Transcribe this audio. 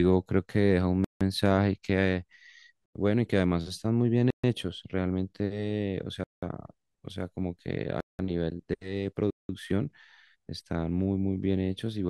digo, creo que deja un mensaje que, bueno, y que además están muy bien hechos, realmente, o sea, o sea, como que a nivel de producción. Están muy, muy bien hechos y